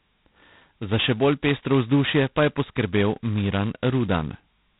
Za še bolj pestro vzdušje pa je poskrbel Miran Rudan.